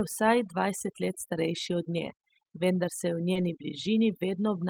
vsaj dvajset let starejši od nje, vendar se je v njeni bližini vedno